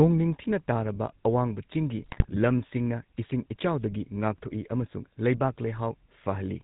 ꯅꯣꯡ ꯅꯤꯡꯊꯤꯅ ꯇꯥꯔꯕ ꯑꯋꯥꯡꯕ ꯆꯤꯡꯒꯤ ꯂꯝꯁꯤꯡꯅ ꯏꯁꯤꯡ ꯏꯆꯥꯎꯗꯒꯤ ꯉꯥꯛꯊꯣꯛꯏ ꯑꯃꯁꯨꯡ ꯂꯩꯕꯥꯛ ꯂꯩꯍꯥꯎ ꯐꯍꯜꯂꯤ꯫